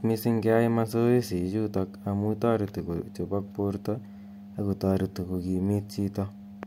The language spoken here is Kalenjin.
missing' keyai masoesi ichutok amu tareti kochopak porto ak kotareti ko kimit chito.